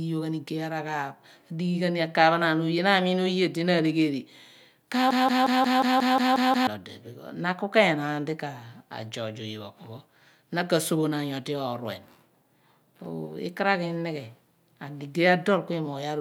yoyh oghan igey arararaar adighi ghan akan phanaan oye na amim oye di na alegheri kaaph ilo odi because na ku kenaan di ka judge oye pho opu pho na ka sophonaan nyodi ooruen bu ikaraghi i nigh adigey adol ku ikaraghi inigh adigey adol ku iimoogh maar